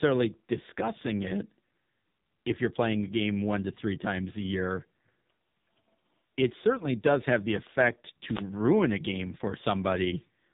necessarily discussing it, if you're playing a game one to three times a year, it certainly does have the effect to ruin a game for somebody